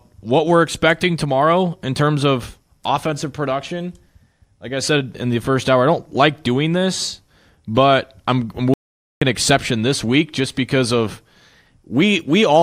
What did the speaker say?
what we're expecting tomorrow in terms of offensive production. Like I said in the first hour, I don't like doing this, but I'm, I'm willing an exception this week just because of we we all